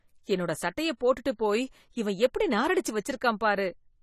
என்னோட சட்டைய போட்டுட்டு போய் இவன் எப்படி நாரடிச்சு வச்சிருக்கான் பாரு